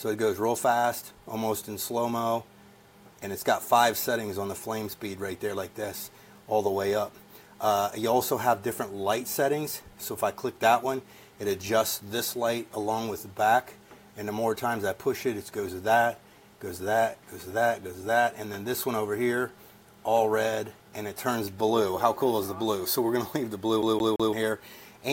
So it goes real fast, almost in slow-mo, and it's got five settings on the flame speed right there like this, all the way up. Uh, you also have different light settings. So if I click that one, it adjusts this light along with the back. And the more times I push it, it goes to that, goes to that, goes to that, goes to that. And then this one over here, all red, and it turns blue. How cool is the blue? So we're gonna leave the blue here